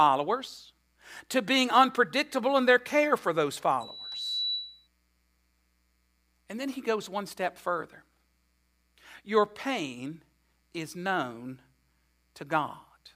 followers to being unpredictable in their care for those followers. And then he goes one step further. Your pain is known to God.